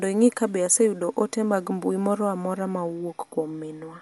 ing'i ka be aseyudo ote mag mbui moro amora ma owuok kuom minwa.